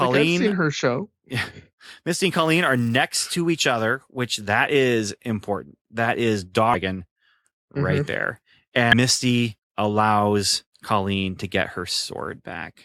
Colleen like I've seen her show. Yeah. Misty and Colleen are next to each other, which that is important. That is Daughters Dragon mm-hmm. right there. And Misty allows Colleen to get her sword back.